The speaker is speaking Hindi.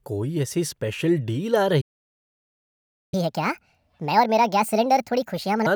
कोई ऐसी स्पेशल डील आ रही है क्या? मैं और मेरा गैस सिलेन्डर थोड़ी खुशियाँ मना